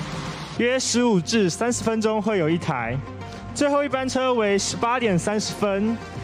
约十五至三十分钟会有一台。最后一班车为十八点三十分。